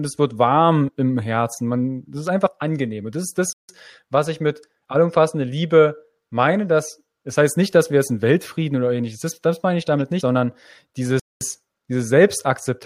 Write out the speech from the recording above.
und es wird warm im Herzen. Man, das ist einfach angenehm. Und das ist das, was ich mit allumfassende Liebe meine. Dass, das heißt nicht, dass wir es in Weltfrieden oder ähnliches, das, das meine ich damit nicht, sondern dieses, diese Selbstakzeptanz,